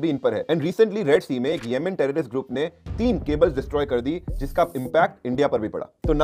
भी इन पर है एंड रिसेंटली रेड सी में एक येमेन टेररिस्ट ग्रुप ने तीन केबल्स डिस्ट्रॉय कर दी जिसका इम्पैक्ट इंडिया पर भी पड़ा तो